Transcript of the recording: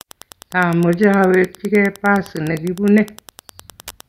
taameche awekchikei pasi nekipunei